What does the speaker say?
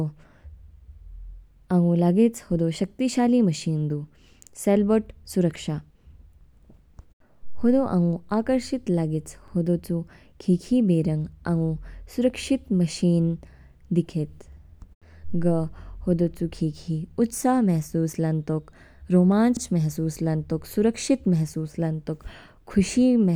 आंगू लाग्याच आंगू शक्तिशाली मशीन दू। सेलबटो सुरक्षा, होदो आंगु आकर्षित लागेच, हो दो चू खिखि बेरंग आंगू सुरक्षित मशीन दिखायच। ग हो दो चू खिखी उत्साह महसूस लातोंक, रोमांच महसूस लातोंक, सुरक्षित महसूस लातोंक, खुशी